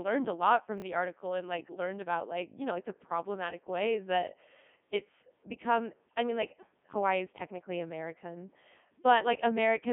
learned a lot from the article and like learned about like, you know, like the problematic ways that it's become I mean like Hawaii is technically American, but like